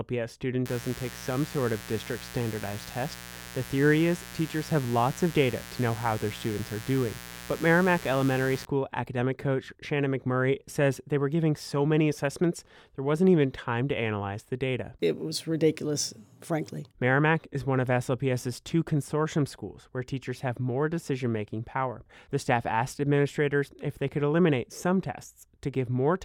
SLPS student doesn't take some sort of district standardized test. The theory is teachers have lots of data to know how their students are doing. But Meramec Elementary School academic coach Shannon McMurray says they were giving so many assessments, there wasn't even time to analyze the data. It was ridiculous, frankly. Meramec is one of SLPS's two consortium schools where teachers have more decision making power. The staff asked administrators if they could eliminate some tests to give more